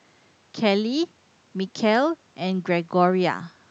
Callie Mikel and Gregoria